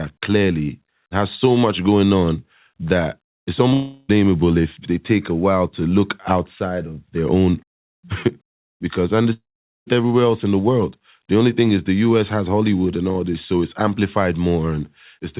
that clearly has so much going on that it's almost unblamable if they take a while to look outside of their own. because, and the everywhere else in the world. The only thing is the US has Hollywood and all this, so it's amplified more and it's the